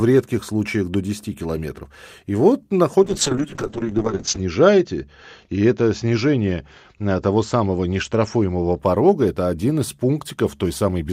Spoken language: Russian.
редких случаях до 10 километров. И вот находятся люди, которые говорят, снижайте, и это снижение э, того самого нештрафуемого порога, это один из пунктиков той самой